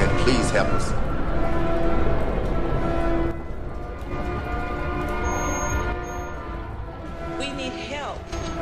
please help us. We need help.